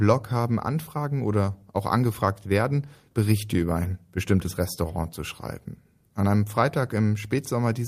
Blog haben, anfragen oder auch angefragt werden, Berichte über ein bestimmtes Restaurant zu schreiben. An einem Freitag im Spätsommer diesen